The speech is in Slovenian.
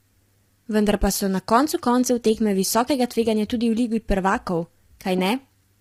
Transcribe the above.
Vendar pa so na koncu koncev tekme visokega tveganja tudi v ligi prvakov, kajne?